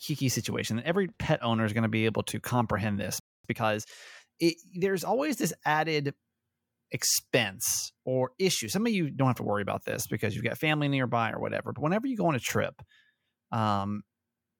Kiki situation. Every pet owner is going to be able to comprehend this because it, there's always this added expense or issue. Some of you don't have to worry about this because you've got family nearby or whatever. But whenever you go on a trip, um,